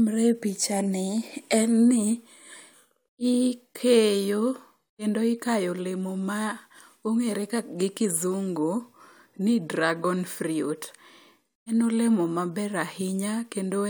e pichani en ni, ikeyo kendo ikayo olemo ma ong'ere gi kizungu ni dragon fruit. En olemo maber ahinya kendo